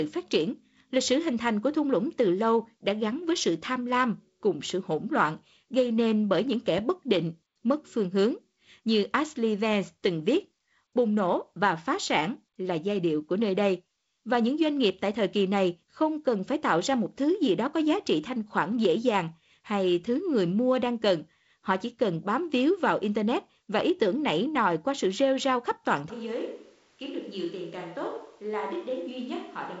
phát triển. Lịch sử hình thành của thung lũng từ lâu đã gắn với sự tham lam cùng sự hỗn loạn gây nên bởi những kẻ bất định, mất phương hướng. Như Ashley Vance từng viết, bùng nổ và phá sản là giai điệu của nơi đây. Và những doanh nghiệp tại thời kỳ này không cần phải tạo ra một thứ gì đó có giá trị thanh khoản dễ dàng hay thứ người mua đang cần. Họ chỉ cần bám víu vào Internet và ý tưởng nảy nòi qua sự rêu rao khắp toàn thế giới – kiếm được nhiều tiền càng tốt là đích đến duy nhất họ đang